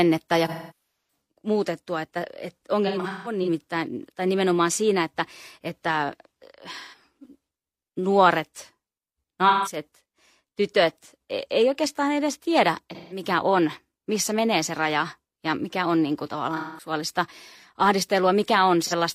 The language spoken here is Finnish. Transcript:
asennetta ja muutettua, että, että ongelmahan on nimittäin, tai nimenomaan siinä, että, että äh, nuoret, naiset, tytöt e, ei oikeastaan edes tiedä, mikä on, missä menee se raja ja mikä on niin kuin tavallaan seksuaalista ahdistelua, mikä on sellaista,